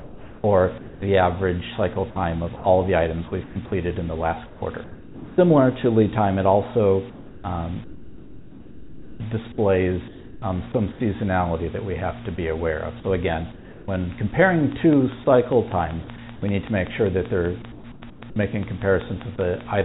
or the average cycle time of all the items we've completed in the last quarter. Similar to lead time, it also um, displays um, some seasonality that we have to be aware of. So again, when comparing two cycle times, we need to make sure that they're making comparisons of the either